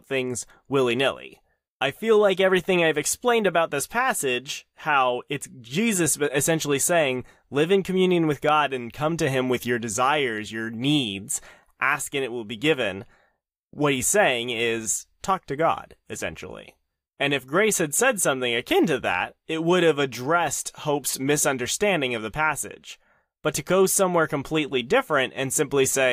things willy nilly. I feel like everything I've explained about this passage, how it's Jesus essentially saying, live in communion with God and come to Him with your desires, your needs, ask and it will be given. What he's saying is, talk to God, essentially. And if Grace had said something akin to that, it would have addressed Hope's misunderstanding of the passage. But to go somewhere completely different and simply say,